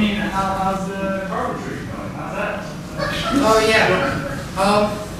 mean, how, how's the carpentry going? How's that? Oh yeah. Um,